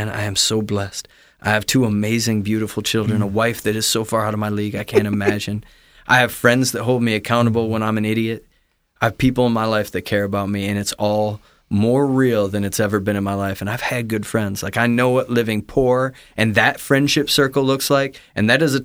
I am so blessed. I have two amazing beautiful children, mm. a mm-hmm. wife that is so far out of my league, I can't imagine. I have friends that hold me accountable when I'm an idiot. I have people in my life that care about me, and it's all more real than it's ever been in my life. And I've had good friends. Like I know what living poor and that friendship circle looks like, and that is a